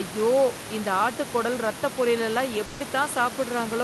ஐயோ இந்த ஆட்டு குடல் ரத்த பொரியல் எல்லாம் எப்படி தான் சாப்பிடறாங்களோ?